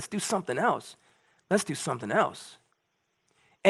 do something else. Let's do something else."